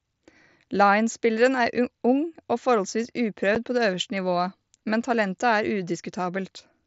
Lyon-spilleren er ung og forholdsvis uprøvd på det øverste nivået, men talentet er udiskutabelt.